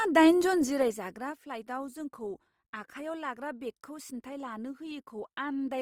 दाइन जन जिरायजाग्रा फ्लाइटयाव जोंखौ आखायाव लाग्रा बेगखौ सिनथाय लानो होयैखौ आन्दायलायदों